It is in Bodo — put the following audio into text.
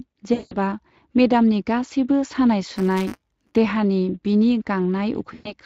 जेन'बा मेडामनि गासैबो सानाय सुनाय देहानि बिनि गांनाय उखैनायखौ